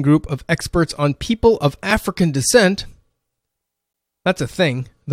group of experts on people of African descent that's a thing. The